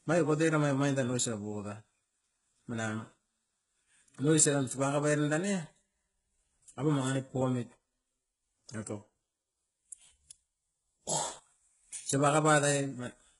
omai wati ranai omai dan isa bioko tan. Manan a nois eram sunaka pai dera ne, apum mangi nip pomit. Eva top sipaka pai tan